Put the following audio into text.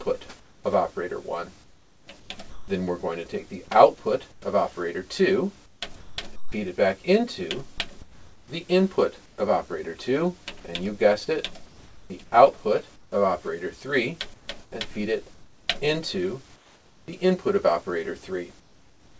input of operator 1. Then we're going to take the output of operator 2 feed it back into the input of operator 2 and you guessed it, the output of operator 3 and feed it into the input of operator 3.